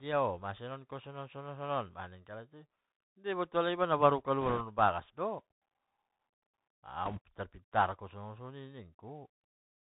dia ho nasongonon-songonon naninna ma, nadiboto halai iba nabaru kaluar sian bagas do, papittar-pittar kon ko nikku,